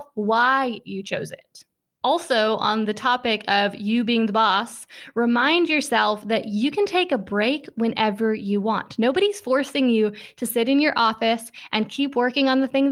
why you chose it. Also, on the topic of you being the boss, remind yourself that you can take a break whenever you want. Nobody's forcing you to sit in your office and keep working on the thing